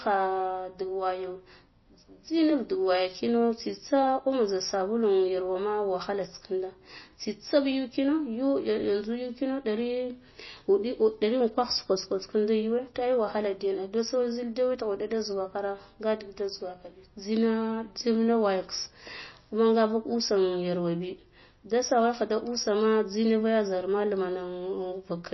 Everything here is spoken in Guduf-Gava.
dig wayo tsinin dig wayo kino tsitsa omoja sebulu in bu yarwana wahala tsin kinda tsitsa yuw kino yuw yanzu kinda dari unɗi ungwagha suko suko ginda yuwe toh wodda ding ai da so zil di witgha uɗa da zuwa kara nga digit da zuwa ka big zina tsif da wayana kisll kuma nga vuk usah yawa bi da sawallcha da usama jzi nuf ya zara mdamana in